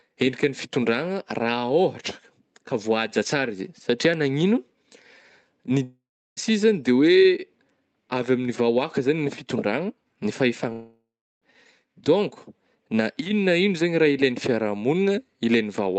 endrika ny fitondragna raha ôhatra, ka voahaja tsara zay satria nagnino? Ny zany de hoe avy amin'ny vahoàka zany ny fitondragna, ny fahefagna donc na ino na ino zegny raha ilaign'ny fiarahamognina, ilain'ny